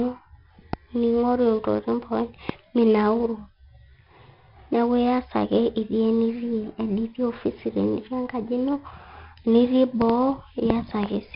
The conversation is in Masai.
ningoru ntokitin pooki minauru niaku iyas ake iti eniti enitii ofisi tenitii enkajino teniti boo iyas ake